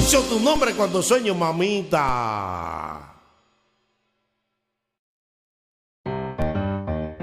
Hombre, cuando sueño, mamita.